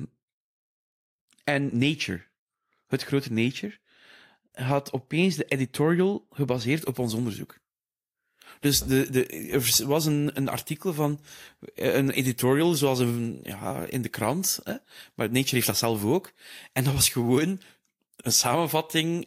en Nature, het grote Nature, had opeens de editorial gebaseerd op ons onderzoek. Dus de, de, er was een, een artikel van eh, een editorial, zoals een, ja, in de krant. Hè? Maar Nature heeft dat zelf ook. En dat was gewoon een samenvatting